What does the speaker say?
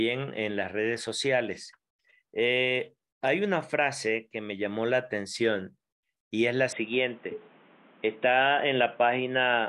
también en las redes sociales. Eh, hay una frase que me llamó la atención y es la siguiente. Está en la página